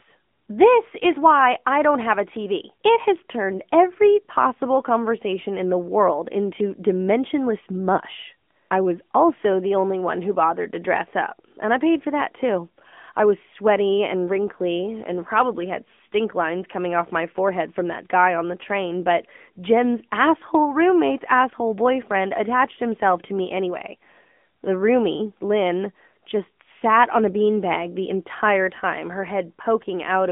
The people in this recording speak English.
This is why I don't have a TV. It has turned every possible conversation in the world into dimensionless mush. I was also the only one who bothered to dress up, and I paid for that too. I was sweaty and wrinkly and probably had stink lines coming off my forehead from that guy on the train, but Jen's asshole roommate's asshole boyfriend attached himself to me anyway. The roomie, Lynn, just sat on a beanbag the entire time, her head poking out